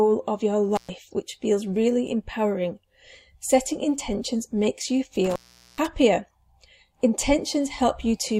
of your life, which feels really empowering. Setting intentions makes you feel happier. Intentions help you to